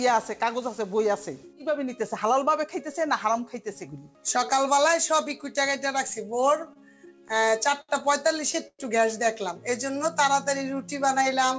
ইয়ে আছে কাগজ আছে বই আছে কিভাবে নিতেছে হালাল ভাবে খাইতেছে না হারাম খাইতেছে গুলি সকালবেলায় সব ইকুইটা টাকাটা রাখছি ভোর চারটা পঁয়তাল্লিশে একটু গ্যাস দেখলাম এজন্য তাড়াতাড়ি রুটি বানাইলাম